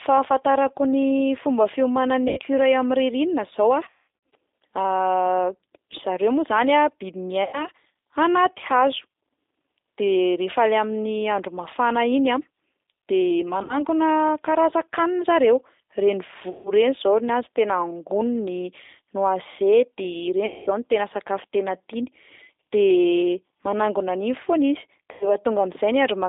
fahafantarako ny fomba fiomanan'ny écureuils amin'ny ririnina zao a, ry zareo moa zany a biby miaina anaty hazo, de rehefa 'lay amin'ny andro mafana iny a, de manangona karazan-kanina zareo, reny voa reny zao ny azy tena angoniny, noisette i, ireny zao ny tena sakafo tena tiany, de manangona an'iny foana izy, rehefa tonga amin'izay ny andro